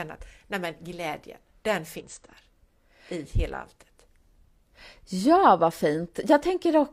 känna att nej men glädjen, den finns där i hela alltet. Ja, vad fint. Jag tänker